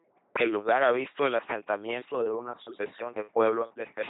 El lugar ha visto el asentamiento de una sucesión de pueblos desde